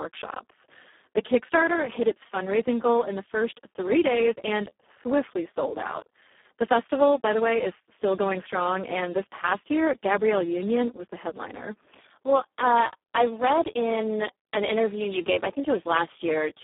workshops. The Kickstarter hit its fundraising goal in the first three days and swiftly sold out. The festival, by the way, is still going strong, and this past year, Gabrielle Union was the headliner. Well, uh, I read in an interview you gave, I think it was last year,